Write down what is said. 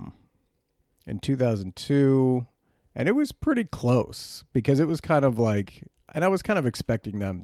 in 2002 and it was pretty close because it was kind of like and I was kind of expecting them